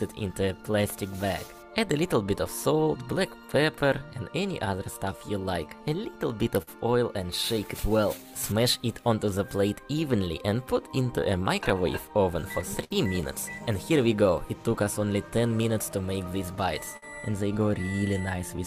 it into a plastic bag. Add a little bit of salt, black pepper and any other stuff you like, a little bit of oil and shake it well. Smash it onto the plate evenly and put into a microwave oven for 3 minutes. And here we go, it took us only 10 minutes to make these bites. And they go really nice with